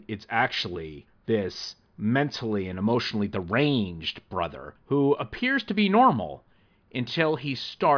it's actually this mentally and emotionally deranged brother who appears to be normal until he starts